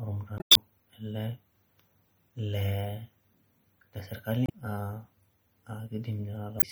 ormutandao le sirkali aa kiidim tanakata